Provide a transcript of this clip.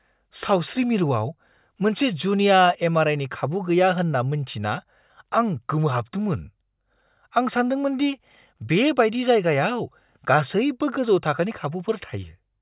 सावस्रि मिरुआव मोनसे जुनिया एम.आर. आइ.नि खाबु गैया होन्ना मिन्थिना आं गोमोहाबदोंमोन। आं सानदोंमोनदि बे बायदि जायगायाव गासैबो गोजौ थाखोनि खाबुफोर थायो।